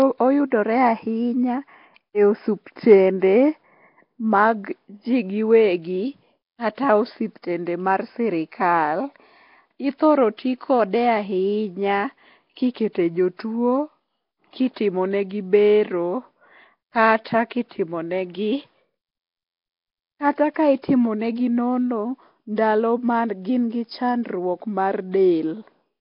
oyudore ahinya e osuptende mag ji giwegi kata osiptende mar sirikal. Ithoro ti kode ahinya kikete jotuo kitimonegi bero kata kitimonegi nono ndalo magin gi chandruok mar del